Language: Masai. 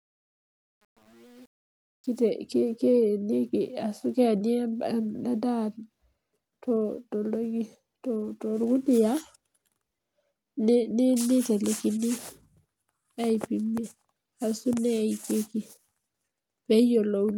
emashini ena naitumiae keenieki ashu keeni ena daa tooltoki torgunia nitelekini neipimi ashu neikeiki, pee eyiolouni